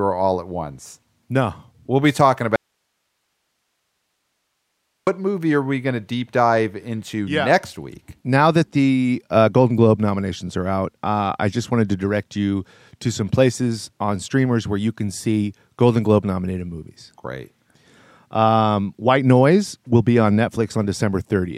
All at Once? No. We'll be talking about what movie are we going to deep dive into yeah. next week? Now that the uh, Golden Globe nominations are out, uh, I just wanted to direct you to some places on streamers where you can see Golden Globe nominated movies. Great. Um, White Noise will be on Netflix on December 30th.